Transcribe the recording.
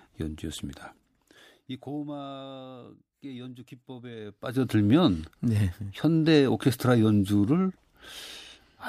연주였습니다. 이 고음악의 연주 기법에 빠져들면 네. 현대 오케스트라 연주를